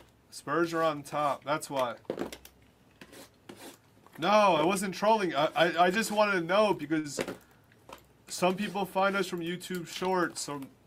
Spurs are on top. That's why. No, I wasn't trolling. I, I, I just wanted to know because some people find us from YouTube Shorts, from